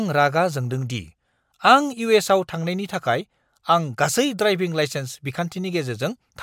रागा जोंदों दि आं इउ. एस. आव थांनायनि थाखाय आं गासै ड्राइभिं लाइसेन्स बिखान्थिनि गेजेरजों